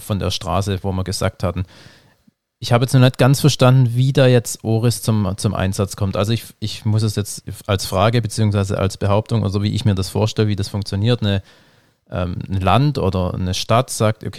von der Straße, wo wir gesagt hatten, ich habe jetzt noch nicht ganz verstanden, wie da jetzt Oris zum, zum Einsatz kommt. Also ich, ich muss es jetzt als Frage beziehungsweise als Behauptung, also wie ich mir das vorstelle, wie das funktioniert, eine, ähm, ein Land oder eine Stadt sagt, okay,